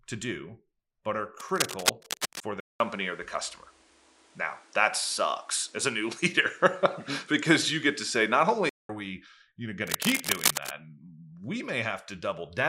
to do but are critical for the company or the customer. Now, that sucks as a new leader mm-hmm. because you get to say not only are we, you know, going to keep doing that, we may have to double